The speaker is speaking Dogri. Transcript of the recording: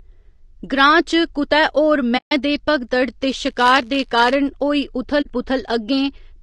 ग्रांऽ च कुतै होर मैंह्‌‌ दे भगदड़ ते शकार दे कारण होई उथल पुथल अग्गें